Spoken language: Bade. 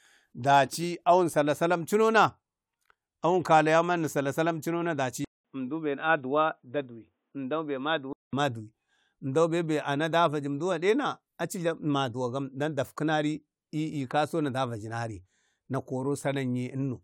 daci awun salah salam conona awun kala yauman wun salamcuno man daci emdu be a duwa da duwi emdu be maduwa da maduwi emdu bembe ana da vadi emdu wade na aci jlamu matvavin dani datfi nari ee kason davadinari na koro sanan ye eenno